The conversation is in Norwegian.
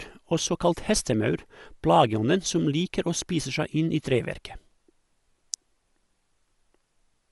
også kalt hestemaur, plageånden som liker å spise seg inn i treverket?